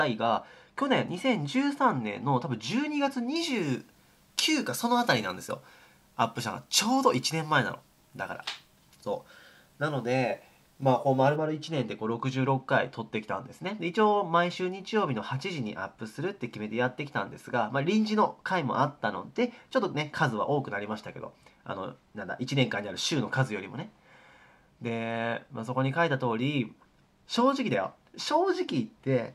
回が、去年、2013年の多分12月29かそのあたりなんですよ。アップしたのちょうど1年前なの。だから。そう。なので、まあ、こう丸々1年でこう66回撮ってきたんですね。一応、毎週日曜日の8時にアップするって決めてやってきたんですが、まあ、臨時の回もあったので、ちょっとね、数は多くなりましたけど、あの、なんだ、1年間にある週の数よりもね。で、まあ、そこに書いた通り、正直だよ。正直言って、